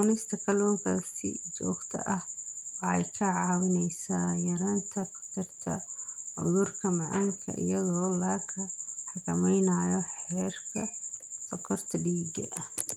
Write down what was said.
Cunista kalluunka si joogto ah waxay kaa caawinaysaa yaraynta khatarta cudurka macaanka iyadoo la xakameynayo heerarka sonkorta dhiigga.